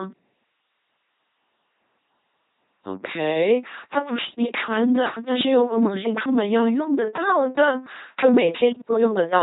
？OK，它不是你穿的，但是有功能性，出门要用得到的，就每天都用得到